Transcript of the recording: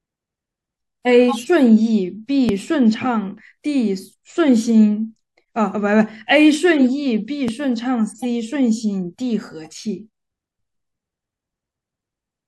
，A 顺意，B 顺畅，D 顺心，啊啊不不，A 顺意，B 顺畅，C 顺心，D 和气，